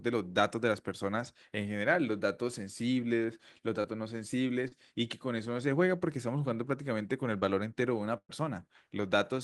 de los datos de las personas en general, los datos sensibles los datos no sensibles y que con eso no se juega porque estamos jugando prácticamente con el valor entero de una persona. Los datos